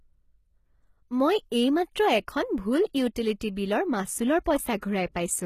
মই এইমাত্ৰ এখন ভুল ইউটিলিটি বিলৰ মাচুলৰ পইচা ঘূৰাই পাইছোঁ।